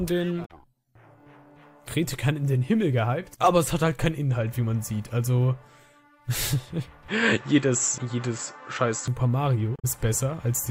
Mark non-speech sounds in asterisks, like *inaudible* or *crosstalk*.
den Kritikern in den Himmel gehypt. Aber es hat halt keinen Inhalt, wie man sieht. Also... *laughs* jedes, jedes scheiß Super Mario ist besser als